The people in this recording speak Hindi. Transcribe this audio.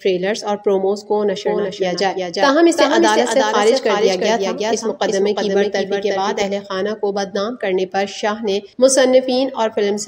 ट्रेलर्स और प्रोमोज को नशर न किया जाए ताहम इसे अदालत से खारिज कर दिया गया था इस मुकदमे की बरतरफी के बाद अहल खाना को बदनाम करने पर शाह ने मुसनफिन और फिल्म